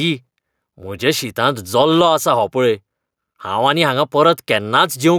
म्हज्या शीतांत जल्लो आसा हो पळय! हांव आनी हांगा परत केन्नाच जेवंक